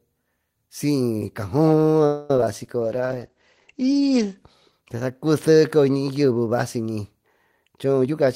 siy cajó basi coyora asu sacusco coyo ñayeve basiñi coho yu cachy